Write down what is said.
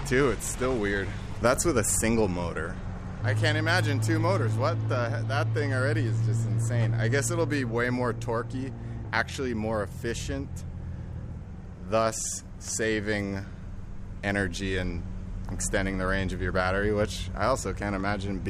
too. It's still weird. That's with a single motor. I can't imagine two motors. What the That thing already is just insane. I guess it'll be way more torquey, actually more efficient, thus saving energy and extending the range of your battery, which I also can't imagine